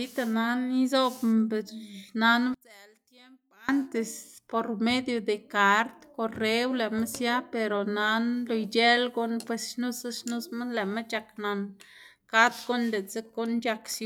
nana izobna per nana udzëꞌla tiemb, antes por medio de kard, koreo lëꞌma sia per nana lo ic̲h̲ëlá guꞌn pues xnusa, xnusa lëꞌma c̲h̲ak nan kad guꞌn diꞌtse guꞌn c̲h̲ak